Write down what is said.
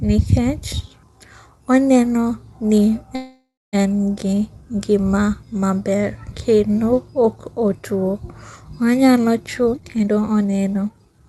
nikech onenoni en gi ngima maber kendo ok otuo, onyalo chung' kendo oneno.